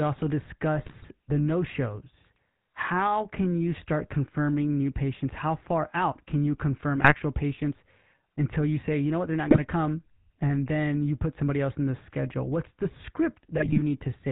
also discuss the no-shows. How can you start confirming new patients? How far out can you confirm actual patients until you say, you know what, they're not going to come, and then you put somebody else in the schedule? What's the script that you need to say,